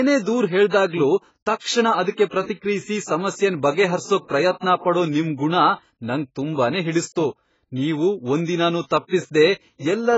ಏನೇ ದೂರ್ ಹೇಳ್ದಾಗ್ಲೂ ತಕ್ಷಣ ಅದಕ್ಕೆ ಪ್ರತಿಕ್ರಿಯ್ಸಿ ಸಮಸ್ಯೆನ್ ಬಗೆಹರ್ಸೋಕ್ ಪ್ರಯತ್ನ ಪಡೋ ನಿಮ್ ಗುಣ ನಂಗ್ ತುಂಬಾನೇ ಹಿಡಿಸ್ತು. ನೀವು ಒಂದಿನನೂ ತಪಿಸ್ದೇ ಎಲ್ಲಾರ್